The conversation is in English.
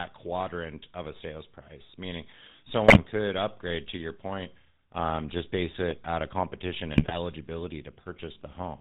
quadrant of a sales price meaning someone could upgrade to your point um, just base it out of competition and eligibility to purchase the home